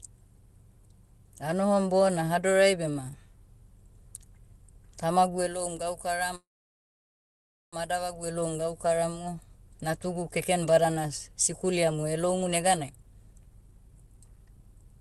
Anohom bona hadorai bema, tamagu eloum gaukaram adavagu eloum gaukaramu, natugu keken badana s- sikuli amo eloumu neganai,